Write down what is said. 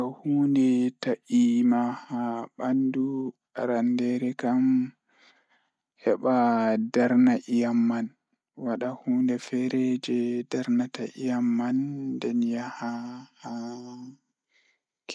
cut walla scrape ngal, kadi holla. Waawataa njiddaade bandage ngam fittaade sabu so tawii nafoore ngal e ɓuri. Njiddaade care, waawataa